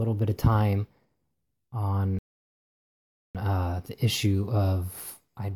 little bit of time on uh, the issue of I'd